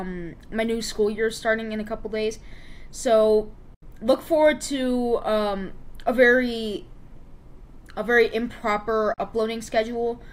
um, my new school year is starting in a couple days. So look forward to um, a very a very improper uploading schedule.